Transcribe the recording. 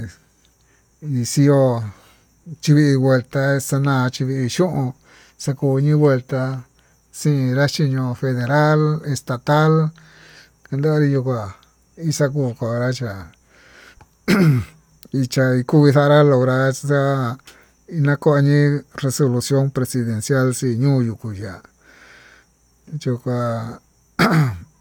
nicio chivii nguelta chivii xhion xakoñi nguelta, xhin ndachiño federal estatal kuenta yu nguá ixakuu xanrachá ujun ixa'a kuvi kanra lograr nde iña koñi resolución presidencial, xii ñoo yuku ya'á choka ajan